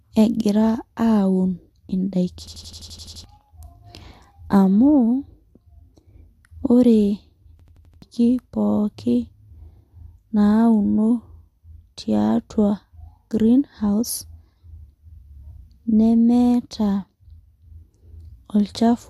egira aun idaiki. Amu, ore idaiki pooki nauno tiatua greenhouse, nemeeta olchafu